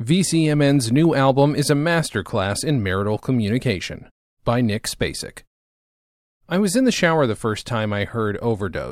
VCMN's new album is a masterclass in marital communication by Nick Spacek. I was in the shower the first time I heard Overdose,